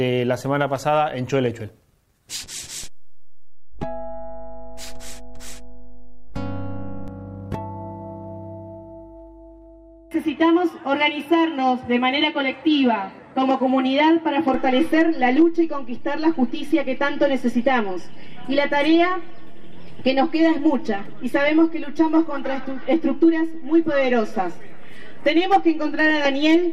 de la semana pasada en Chuel Necesitamos organizarnos de manera colectiva, como comunidad, para fortalecer la lucha y conquistar la justicia que tanto necesitamos. Y la tarea que nos queda es mucha, y sabemos que luchamos contra estructuras muy poderosas. Tenemos que encontrar a Daniel